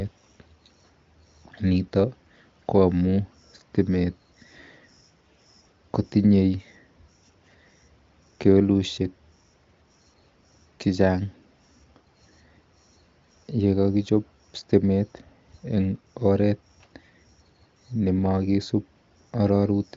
nitok ko amuun stimee kotinyee kewalutik chechang ngomakichop stimeet komnyee